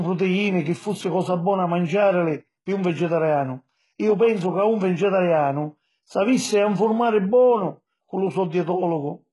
proteìni chi fussi cosa bona manciàrili pi un vegetarianu. Iu pensu ca un vegetarianu s'avissi a nfurmari bonu cu lu so dietòlogu,